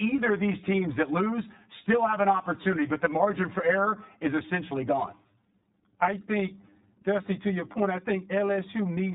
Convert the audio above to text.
either of these teams that lose still have an opportunity, but the margin for error is essentially gone. I think, Dusty, to your point, I think LSU needs